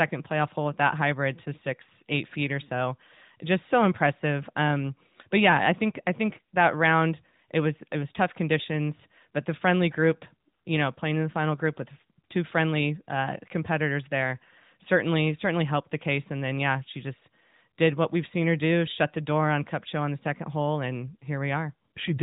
second playoff hole with that hybrid to six eight feet or so, just so impressive. Um, but yeah, I think I think that round it was it was tough conditions, but the friendly group, you know, playing in the final group with two friendly uh, competitors there certainly certainly helped the case. And then yeah, she just did what we've seen her do, shut the door on Kupcho on the second hole, and here we are. She